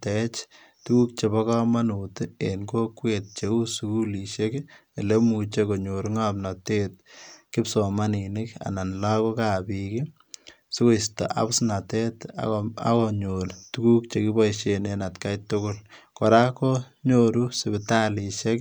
koteech tuguuk chebo kamanut en kokwet cheuu sugulisheek ole imuche konyoor ngamnatet kipsomaninik anan lagook ab biik sigoistaa abusnatet ii agonyoor tuguuk che kibaisheen en at gai tugul kora kinyoruneen sipitalishek